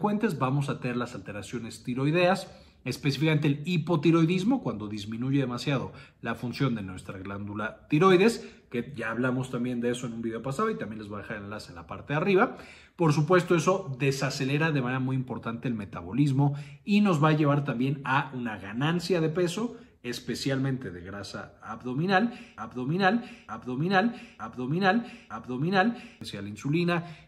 frecuentes, vamos a tener las alteraciones tiroideas específicamente el hipotiroidismo, cuando disminuye demasiado la función de nuestra glándula tiroides, que ya hablamos también de eso en un video pasado y también les voy a dejar el enlace en la parte de arriba. Por supuesto, eso desacelera de manera muy importante el metabolismo y nos va a llevar también a una ganancia de peso especialmente de grasa abdominal a la insulina